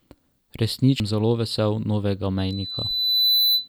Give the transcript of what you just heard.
Resnično zelo vesel novega mejnika.